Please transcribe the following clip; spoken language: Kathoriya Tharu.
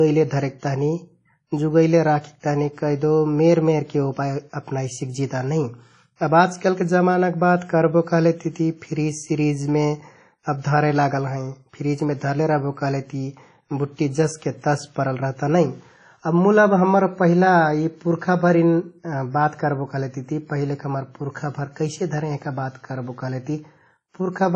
जुगैले धरेक तहनि, जुगैले राखेक तहनि कैहदेउ मेरमेरके उपाइ अपनाइ सिकजिता नै । अब आजकालके जमानक बात करबो कहलेतिति फ्रिज सिरिजमे अब धरे लागल हैं । फ्रिजमे धरले रहबो कहलेति बुट्टि जसके तस परल रहता नै । अब मुल हम्मर पहिला यि पुर्खाभरिन बात करबो करबो कहलेतिति पहिलेक हम्मर पुर्खाभर कैसे धरें कहना बात करबो कहलेति पुर्खाभर